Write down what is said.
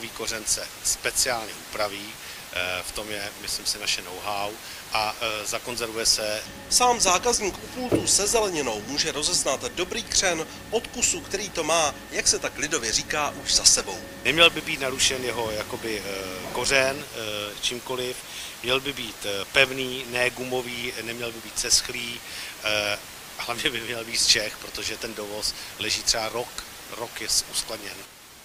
kořen se speciálně upraví, Eh, v tom je, myslím si, naše know-how a eh, zakonzervuje se. Sám zákazník u pultu se zeleninou může rozeznat dobrý křen od kusu, který to má, jak se tak lidově říká, už za sebou. Neměl by být narušen jeho jakoby eh, kořen čímkoliv, měl by být pevný, ne gumový, neměl by být seschlý, hlavně by měl být z Čech, protože ten dovoz leží třeba rok, rok je uskladněn.